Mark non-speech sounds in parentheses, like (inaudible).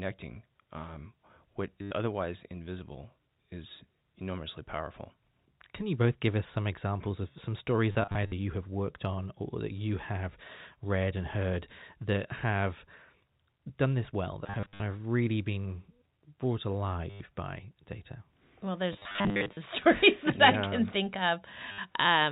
connecting um, what is otherwise invisible, is enormously powerful can you both give us some examples of some stories that either you have worked on or that you have read and heard that have done this well, that have kind of really been brought alive by data? Well, there's hundreds of (laughs) stories that yeah. I can think of. Um,